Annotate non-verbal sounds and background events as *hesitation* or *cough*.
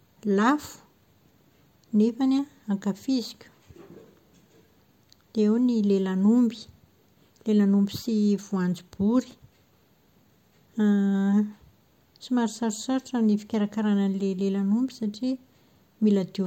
lafo nefany an, ankafiziko. Dia eo ny lelan'omby. Lelan'omby sy voanjobory. *hesitation* Somary sarotsarotra ny fikarakarana an'ilay lelan'omby satria mila